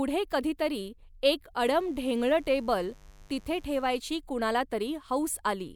पुढे कधीतरी एक अडमढेंगळं टेबल तिथे ठेवायची कुणालातरी हौस आली.